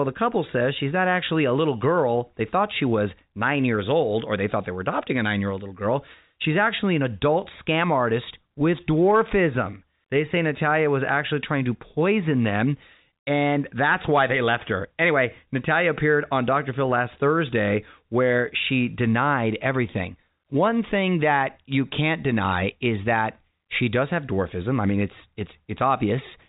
the couple says she's not actually a little girl. They thought she was nine years old, or they thought they were adopting a nine year old little girl. She's actually an adult scam artist with dwarfism. They say Natalia was actually trying to poison them, and that's why they left her. Anyway, Natalia appeared on Dr. Phil last Thursday where she denied everything. One thing that you can't deny is that she does have dwarfism. I mean, it's it's it's obvious